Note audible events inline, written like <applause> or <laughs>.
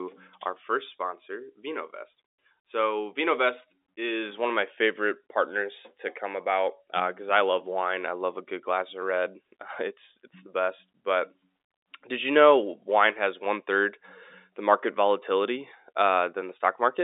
our first sponsor, VinoVest. So VinoVest is one of my favorite partners to come about because uh, I love wine. I love a good glass of red. <laughs> It's it's the best. But did you know wine has one third the market volatility uh, than the stock market,